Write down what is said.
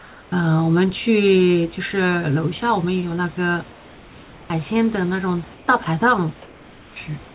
呃我们去就是楼下我们有那个海鲜的那种大排档，就是。